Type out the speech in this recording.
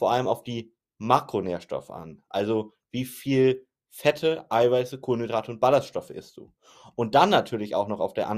vor allem auf die Makronährstoffe an. Also wie viel Fette, Eiweiße, Kohlenhydrate und Ballaststoffe isst du. Und dann natürlich auch noch auf der